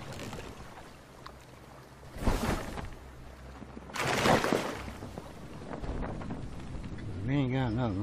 we ain't got nothing